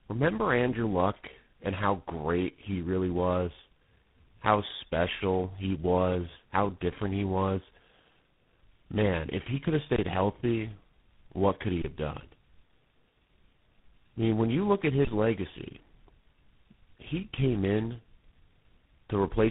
remember Andrew Luck and how great he really was? How special he was? How different he was? Man, if he could have stayed healthy, what could he have done? I mean, when you look at his legacy, he came in to replace